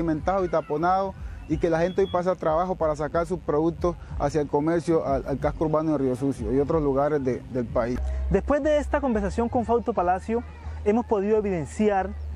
sedimentados y taponados, y que la gente hoy pasa trabajo para sacar sus productos hacia el comercio, al, casco urbano de Río Sucio y otros lugares del país. Después de esta conversación con Fausto Palacio, hemos podido evidenciar